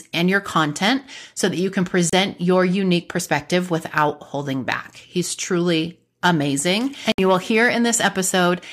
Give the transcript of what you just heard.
and your content so that you can present your unique perspective without holding back. He's truly amazing. And you will hear in this episode